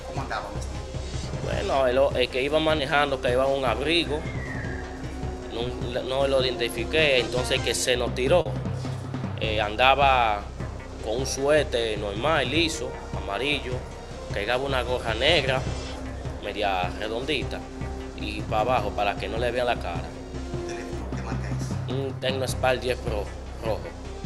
¿Cómo andaban? Bueno, el, que iba manejando, que iba un abrigo, no, lo identifiqué, entonces que se nos tiró, eh, andaba con un suéter normal, liso, amarillo, que llevaba una gorra negra, media redondita, y para abajo para que no le vean la cara. ¿Qué Un Tecno Spark 10 Pro rojo.